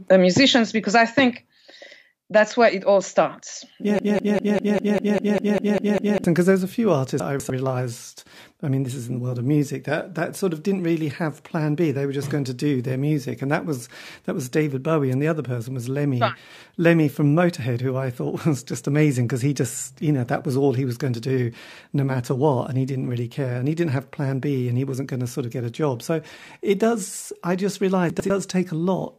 musicians because I think that's where it all starts. Yes. because there's a few artists that I realised. I mean, this is in the world of music that that sort of didn't really have Plan B. They were just going to do their music, and that was that was David Bowie, and the other person was Lemmy, right. Lemmy from Motorhead, who I thought was just amazing because he just you know that was all he was going to do, no matter what, and he didn't really care, and he didn't have Plan B, and he wasn't going to sort of get a job. So it does. I just realised it does take a lot